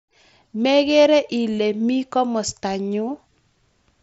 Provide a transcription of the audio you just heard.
Mekere Ile mi komostanyu